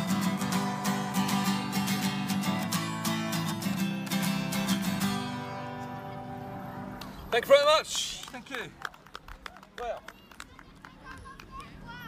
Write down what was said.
Thank you very much. Thank you. Well,